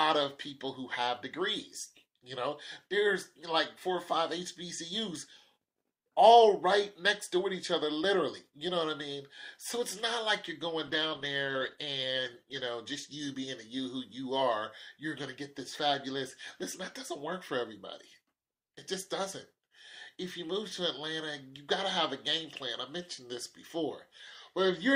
of people who have degrees. You know, there's like four or five HBCUs all right next to each other, literally. You know what I mean? So it's not like you're going down there and, you know, just you being a you who you are, you're going to get this fabulous. Listen, that doesn't work for everybody. It just doesn't. If you move to Atlanta, you got to have a game plan. I mentioned this before. Well, if you're